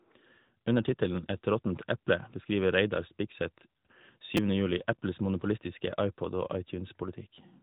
Under tittelen "Et råttent eple" beskriver Reidar Spigseth 7. juli Apples monopolistiske iPod- og iTunes-politikk.